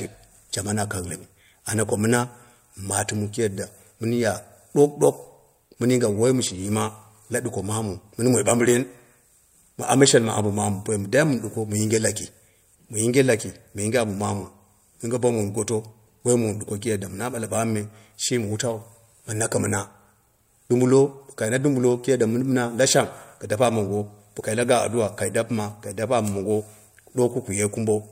jaman a kaagheleni ko mina mɨ matumu kii yadda mɨn ya ɗokɗok mɨn yinga woyi mɨ shi yɨma la duko mamu mini moi ɓamɓɨren mu ame shen ma ambo mama. Kii yadda bo mu yinge laki, mu yinge laki mu yinge ambo mamu yinge boim mɨn goto boim min ɗuko kiii yand, na nako mina yinge bolmɨ min goto woi mɨ ɗuko kii yanda na ɓala ɓamui me, shi mi wutau ma nako mina dumbulo bo kai na dumbo kii mɨn na yala shang ka dape ambo mongo bo kai natala gaawi addu'a kai dape ambo mongo, ku ɗuwo ku ku ye kambo